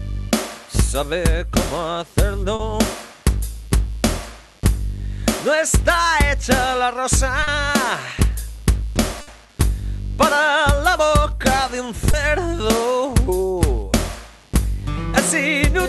sabe cómo hacerlo. No está hecha la rosa para la boca de un cerdo. Es inútil